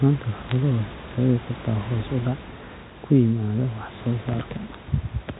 la'aanta xooluhu waxay sababi kartaa hoos u dhac ku yimaada wax soo saarka.